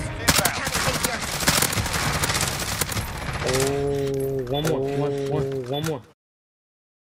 inbound. I can't stay here. Oh, one more, one, one.